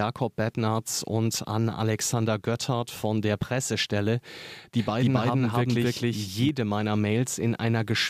Jakob Bednarz und an Alexander Göttert von der Pressestelle. Die beiden haben wirklich jede meiner Mails in einer